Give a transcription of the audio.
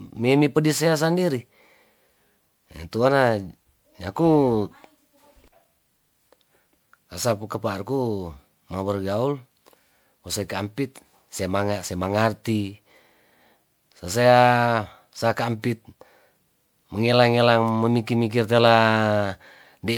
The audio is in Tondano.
menipedis seasandiri atuana nyaku sapokepaarku mabergaul mose kampit seamanga semangarti so seakampit mongelang ngelang momikir mikir tela de'